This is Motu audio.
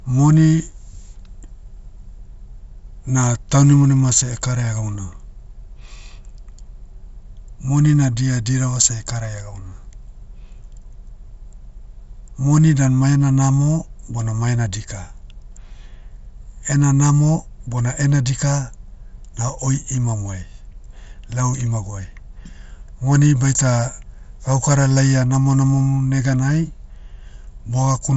Moni, na taunimanima seh ekaraia gauna. Moni na dia dirava seh ekaraia gauna. Moni dan mai ena namo, bona mai ena dika. Ena namo, bona ena dika, na oi imamuai, lau imaguai. Moni baita, gaukara laia namonamomu neganai, bogakunu,